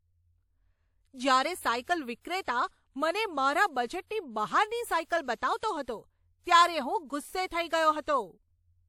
જ્યારે સાયકલ વિક્રેતા મને મારા બજેટની બહારની સાયકલ બતાવતો હતો ત્યારે હું ગુસ્સે થઈ ગયો હતો.